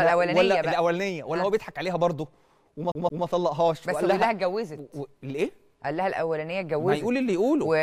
الاولانيه ولا بقى. الاولانيه ولا هو بيضحك عليها برضه وما طلقهاش بس قال لها اتجوزت و... ليه قال لها الاولانيه اتجوزت ما يقول اللي يقوله و...